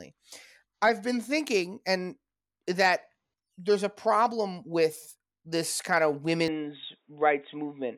I've been thinking and that there's a problem with this kind of women's rights movement,